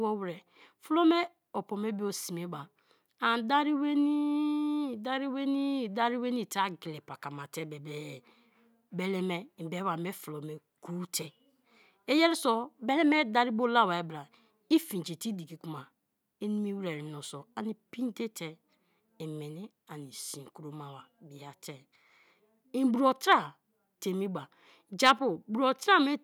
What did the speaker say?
wo war flo me opoo me bio sme ba, ani dari nwenii, darinwenii, dari nwenii te agla paka ma te bebe, bele me ibe ba me flolo me kuu te, iyeriso bele me dari bo la ba bra ifingite i diki kma inimi wer minso pee dee te, en meni ani sin kromaba, biate; in buruotra teime ba; japu buruotra me